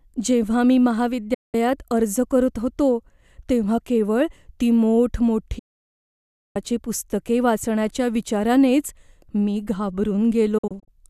जेव्हा मी महाविद्यालयात अर्ज करत होतो, तेव्हा केवळ ती मोठमोठी पुस्तके वाचण्याच्या विचारानेच मी घाबरून गेलो.